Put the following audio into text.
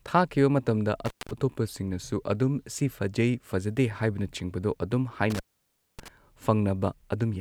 ꯊꯥꯈꯤꯕ ꯃꯇꯝꯗ ꯑꯇꯣꯞꯄꯁꯤꯡꯅꯁꯨ ꯑꯗꯨꯝ ꯁꯤ ꯐꯖꯩ ꯐꯖꯗꯦ ꯍꯥꯏꯕꯅꯆꯤꯡꯕꯗꯣ ꯑꯗꯨꯝ ꯍꯥꯏꯅꯕ ꯐꯪꯅꯕ ꯑꯗꯨꯝ